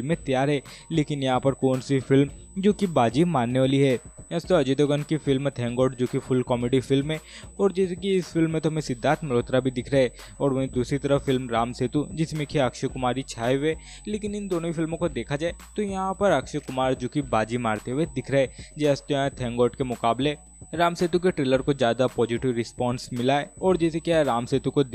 फिल्में तैयार है लेकिन यहाँ पर कौन सी फिल्म जो कि बाजी मारने वाली है यस तो अजय देवगन की फिल्म थैंगोड जो कि फुल कॉमेडी फिल्म है और जैसे कि इस फिल्म में तो हमें सिद्धार्थ मल्होत्रा भी दिख रहे हैं और वहीं दूसरी तरफ फिल्म राम सेतु जिसमें कि अक्षय कुमारी छाए हुए लेकिन इन दोनों फिल्मों को देखा जाए तो यहाँ पर अक्षय कुमार जो कि बाजी मारते हुए दिख रहे जैसे तो यहाँ थैंगोड के मुकाबले राम सेतु के ट्रेलर को ज़्यादा पॉजिटिव रिस्पांस मिला है और जैसे कि राम सेतु को